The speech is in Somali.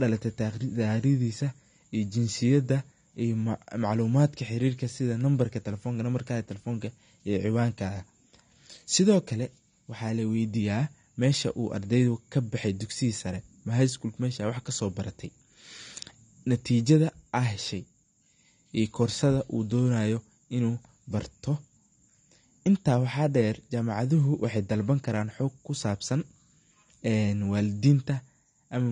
dhalate taariqdiisa iyo jinsiyada iyo maclumaadka xaarirka sida nambarka talefoonka iyo ciwankaga, sidokale waxa laweydiya mesha uu ardeygu kabexe dugsiga sare ama high-school mesha wax kasobarate, natiijada a heshay iyo korsada uu doonayo inu barto, intaa waxaa dheer jamacaduhu waxay dalban laran xug kusabsan en walidinta ama